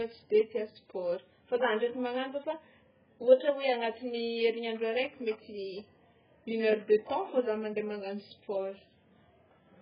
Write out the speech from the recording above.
tsy de tia sport fa za ndraiky magnano fa fa ohatra hoe agnatin'ny herignandro araiky mety une heure de temps fao za mandeha magnano sport.